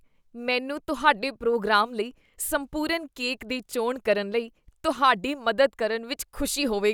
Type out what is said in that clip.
ਮੈਨੂੰ ਤੁਹਾਡੇ ਪ੍ਰੋਗਰਾਮ ਲਈ ਸੰਪੂਰਨ ਕੇਕ ਦੀ ਚੋਣ ਕਰਨ ਲਈ ਤੁਹਾਡੀ ਮਦਦ ਕਰਨ ਵਿੱਚ ਖੁਸ਼ੀ ਹੋਵੇਗੀ।